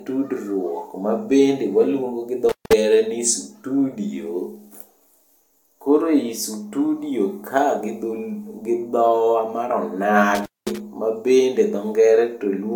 tudruok mabende waluongo gi dho ngere ni studio. Koro i sutudio ka gi dhowa mar onagi ma dho ngere to